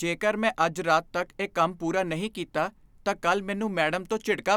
ਜੇਕਰ ਮੈਂ ਅੱਜ ਰਾਤ ਤੱਕ ਇਹ ਕੰਮ ਪੂਰਾ ਨਹੀਂ ਕੀਤਾ, ਤਾਂ ਕੱਲ੍ਹ ਮੈਨੂੰ ਮੈਡਮ ਤੋਂ ਝਿੜਕਾਂ